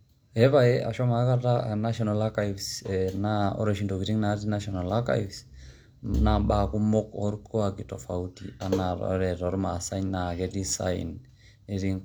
Epae ashomo akata national archives, na ore oshi ntokitin nati national archives na mbaa kumok olkuaki tofauti, ena ore tolmasae na ketii isaen neti